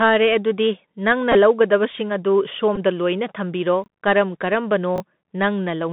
ꯐꯔꯦ ꯑꯗꯨꯗꯤ ꯅꯪꯅ ꯂꯧꯒꯗꯕꯁꯤꯡ ꯑꯗꯨ ꯁꯣꯝꯗ ꯂꯣꯢꯅ ꯊꯝꯕꯤꯔꯣ, ꯀꯔꯝ ꯀꯔꯝꯕꯅꯣ ꯅꯪꯅ